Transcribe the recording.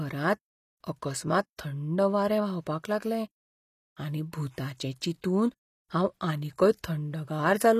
घरांत अकस्मात थंड वारें व्हांवपाक लागलें आनी भुतांचें चिंतून हांव आनीकय थंडगार जालों.